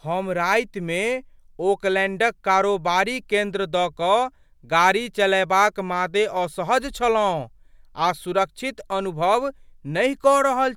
हम रातिमे ओकलैण्डक कारोबारी केन्द्र दऽ कऽ गाड़ी चलएबाक मादे असहज छलहुँ आ सुरक्षित अनुभव नहि कऽ रहल